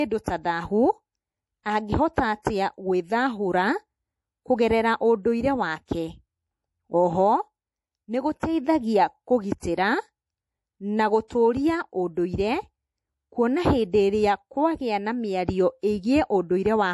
kĩndũ ta thahu angĩhota atĩa gwĩthahũra kũgerera ũnduire wake. O ho nĩgũteithagia kũgitĩra na gũtũria ũndũire, kuona rĩrĩa kwagĩa na mĩario ĩgiĩ ũndũire